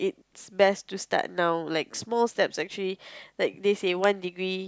it's best to start now like small steps actually that this is one degree